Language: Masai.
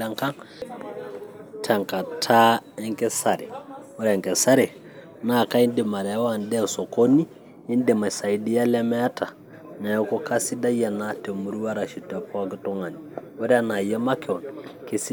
lenkang tenkata enkesare ore enkesare naa kaindim ayaawa endaa osokoni nindim aisaidia lemeeta neeku kasidai ena temurua arashu tepooki tung'ani ore enaayie makewon